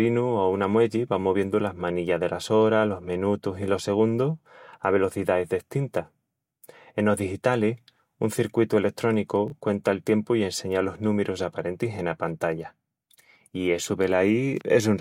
o una muelli va moviendu las manillas delas oras, los menutus i los segundus a velocidais destintas. Enos digitalis, un circuitu eletrónicu cuenta'l tiempu i enseña los númirus aparentis ena pantalla. I essu velai es un